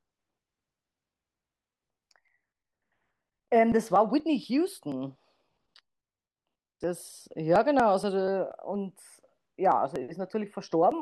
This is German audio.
Ähm, das war Whitney Houston. Das, ja, genau. Also, da- und ja, also ist natürlich verstorben